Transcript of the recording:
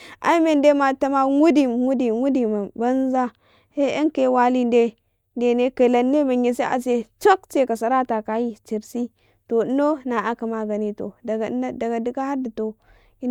ai mendaima dhtama gudi, gudi ma banza he ''yankaye wali de de nanne munye se ase chok cheka sarata akayi to inau na ''yaka soruntau daya dka hardtau gid